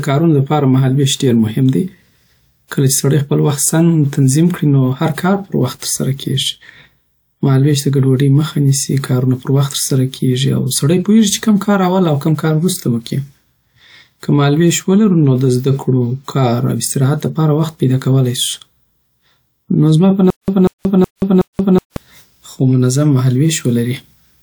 کارونو دپاره مهال وېش ډېر مهم دی کله چی سړی خپل وخت سم تنظیم کړی، نو هر کار پر وخت تر سره کېږی. مهال وېش د ګډوډۍ مخه نیسی، کارونه پروخت ترسره کیږی، او سړی پوهېږی چی کوم کار اول او کوم کار وروسته وکړی که مهال ویش ولرو نو د زده کړو، کار، او استراحت لپاره وخت پیداکولای سو نو زما په خو منظم مهال وېش ولری